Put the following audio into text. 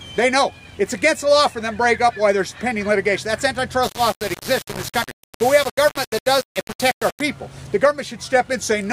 They know. It's against the law for them to break up while there's pending litigation. That's antitrust laws that exist in this country. But we have a government that does protect our people. The government should step in and say